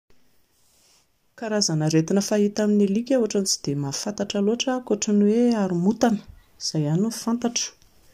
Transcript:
Ny karazana aretina fahita amin'ny alika ohatran'ny tsy dia mahafantatra loatra aho ankoatran'ny hoe aromontana. Izay ihany no fantatro